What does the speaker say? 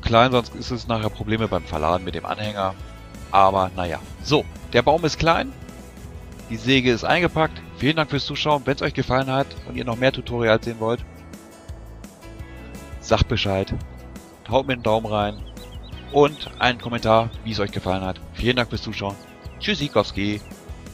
klein, sonst ist es nachher Probleme beim Verladen mit dem Anhänger. Aber naja. So, der Baum ist klein. Die Säge ist eingepackt. Vielen Dank fürs Zuschauen. Wenn es euch gefallen hat und ihr noch mehr Tutorials sehen wollt, sagt Bescheid. Haut mir einen Daumen rein. Und einen Kommentar, wie es euch gefallen hat. Vielen Dank fürs Zuschauen. Tschüssikowski